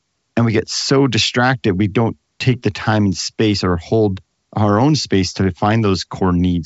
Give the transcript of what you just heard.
and we get so distracted, we don't take the time and space or hold our own space to find those core needs.